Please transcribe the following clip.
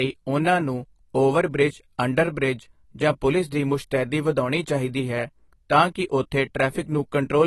ਉਹਨਾਂ ਨੂੰ overbridge underbridge ਜਾਂ ਪੁਲਿਸ ਦੀ ਮੁਸ਼ਤੈਦੀ ਵਧਾਉਣੀ ਚਾਹੀਦੀ ਹੈ ਤਾਂ ਕਿ ਉੱਥੇ ਟ੍ਰੈਫਿਕ ਨੂੰ ਕੰਟਰੋਲ